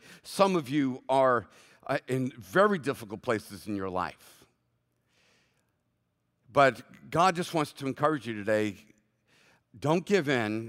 some of you are uh, in very difficult places in your life. But God just wants to encourage you today don't give in